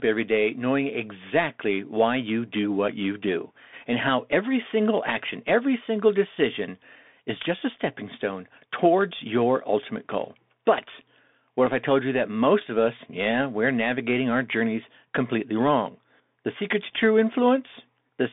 every day knowing exactly why you do what you do and how every single action, every single decision is just a stepping stone towards your ultimate goal. But what if I told you that most of us, yeah, we're navigating our journeys completely wrong? The secret to true influence, the